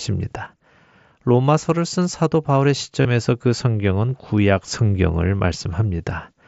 로마서를 쓴 사도 바울의 시점에서 그 성경은 구약 성경을 말씀합니다.